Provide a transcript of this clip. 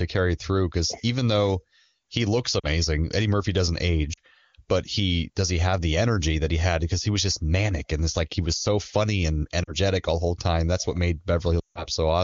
carry through? Because even though he looks amazing, Eddie Murphy doesn't age, but he does he have the energy that he had because he was just manic and it's like he was so funny and energetic all the whole time. That's what made Beverly Hills so awesome